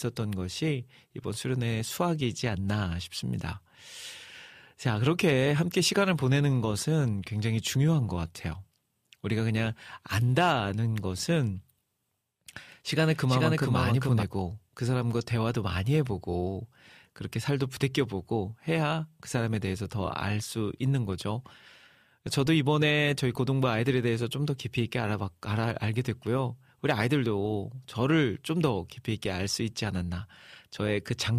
있었던 것이 이번 수련회 의 수학이지 않나 싶습니다. 자, 그렇게 함께 시간을 보내는 것은 굉장히 중요한 것 같아요. 우리가 그냥 안다는 것은 시간을 그만큼 많이 보내고 그 사람과 대화도 많이 해보고 그렇게 살도 부대껴보고 해야 그 사람에 대해서 더 알 수 있는 거죠. 저도 이번에 저희 고등부 아이들에 대해서 좀 더 깊이 있게 알아봤 알아, 알게 됐고요. 우리 아이들도 저를 좀 더 깊이 있게 알 수 있지 않았나. 저의 그